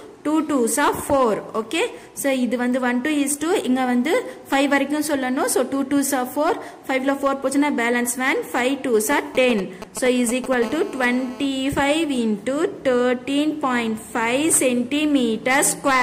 two twos of four okay so இது வந்து one two is two இங்கே வந்து ஃபைவ் வரைக்கும் சொல்லணும் so two twos of four ஃபைவ்ல ஃபோர் போச்சுன்னா balance one five twos are ten so is equal to twenty five into thirteen point five centimetre square